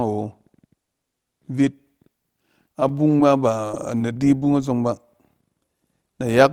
awo vit. Abung ma, ba anet di abung azɔng ba. Nayak